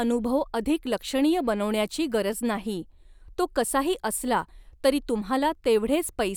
अऩुभव अधिक लक्षणीय बनवण्याची गरज नाही, तो कसाही असला तरी तुम्हाला तेवढेच